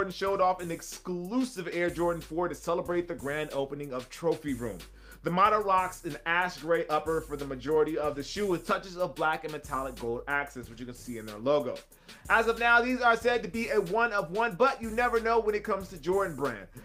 showed off an exclusive Air Jordan 4 to celebrate the grand opening of Trophy Room. The model rocks an ash gray upper for the majority of the shoe with touches of black and metallic gold accents, which you can see in their logo. As of now, these are said to be a one of one, but you never know when it comes to Jordan Brand.